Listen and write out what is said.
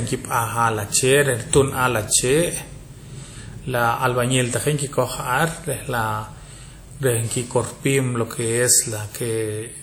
nkip'ajaa la chee' reh nkitun'aa la chee' la albañil taqee' nkikoj ar reh la reh nkikorpiim lo ke es